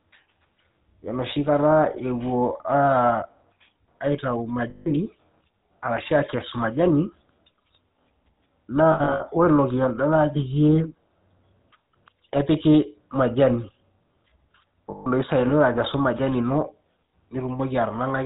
enoshi kata epuo aitau majani ashu akes majani na ore ilo kiondo na kepiki majanai nitumoki atanangaki